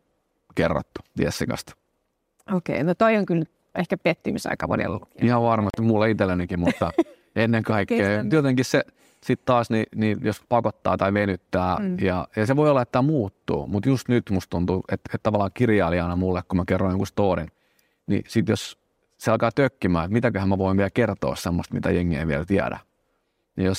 kerrottu Jessikasta. Okei, okay, no toi on kyllä ehkä pettymys aika monella lukijalla. Ihan varmasti, mulla itsellenikin, mutta ennen kaikkea. Kestän. Jotenkin se sitten taas, niin, niin, jos pakottaa tai venyttää, mm. ja, ja, se voi olla, että tämä muuttuu, mutta just nyt musta tuntuu, että, että tavallaan kirjailijana mulle, kun mä kerron jonkun storin, niin sitten jos se alkaa tökkimään, että mitäköhän mä voin vielä kertoa semmoista, mitä jengi ei vielä tiedä. Ja niin jos